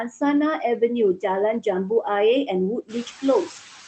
Angsana Avenue Jalan Jambu Ayer and Woodleigh Close